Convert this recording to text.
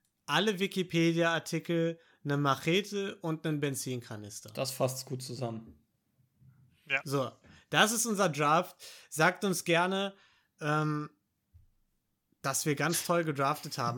alle Wikipedia-Artikel, eine Machete und einen Benzinkanister. Das fasst gut zusammen. Ja. So, das ist unser Draft. Sagt uns gerne, ähm, dass wir ganz toll gedraftet haben,